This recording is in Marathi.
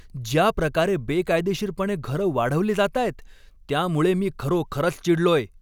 ज्या प्रकारे बेकायदेशीरपणे घरं वाढवली जातायत त्यामुळे मी खरोखरच चिडलोय.